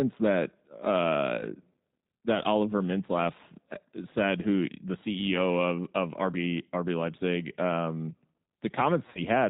that uh, that Oliver Mintzlaff uh, said, who the CEO of of RB RB Leipzig, um, the comments that he had